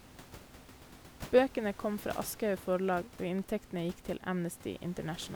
Bøkene kom fra Aschehoug Forlag, og inntektene gikk til Amnesty International.